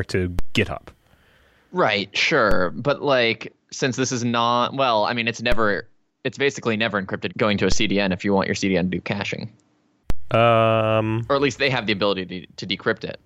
to GitHub. Right, sure. But like since this is not well, I mean it's never it's basically never encrypted going to a CDN if you want your CDN to do caching. Um or at least they have the ability to, to decrypt it.